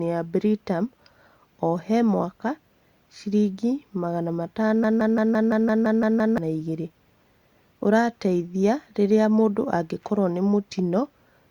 ya Britam, o he mwaka, ciringi magana matano na igĩrĩ. Ũrateithia rĩrĩa mũndũ angĩkorwo nĩ mũtino,